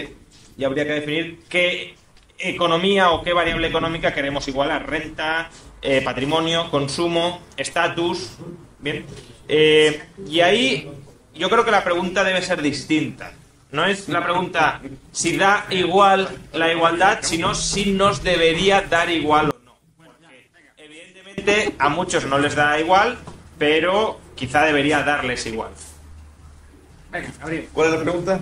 y habría que definir qué economía o qué variable económica queremos igualar. Renta, eh, patrimonio, consumo, estatus. Bien. Eh, y ahí yo creo que la pregunta debe ser distinta. No es la pregunta si da igual la igualdad, sino si nos debería dar igual o no. Porque evidentemente a muchos no les da igual, pero quizá debería darles igual. Venga, Gabriel. ¿Cuál es la pregunta?